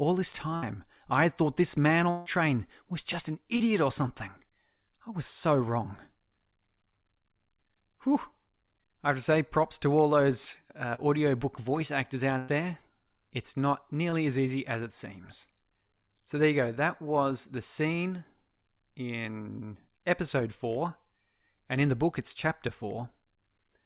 All this time, I had thought this man on train was just an idiot or something. I was so wrong. Whew. I have to say, props to all those uh, audiobook voice actors out there. It's not nearly as easy as it seems. So there you go. That was the scene in episode four, and in the book it's chapter four,